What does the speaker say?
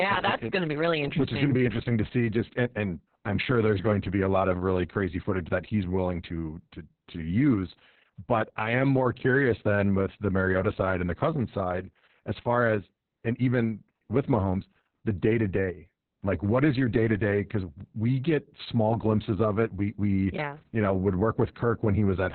yeah, that's going to be really interesting. Which is going to be interesting to see. Just and, and I'm sure there's going to be a lot of really crazy footage that he's willing to to to use. But I am more curious then with the Mariota side and the Cousins side, as far as and even with Mahomes, the day to day. Like, what is your day to day? Because we get small glimpses of it. We we yeah. you know would work with Kirk when he was at